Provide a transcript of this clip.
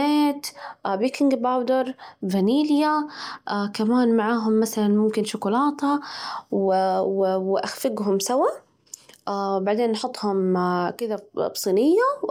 زيت، بيكنج باودر، فانيليا، كمان معاهم مثلا ممكن شوكولاتة و و وأخفجهم سوا، بعدين نحطهم كذا بصينية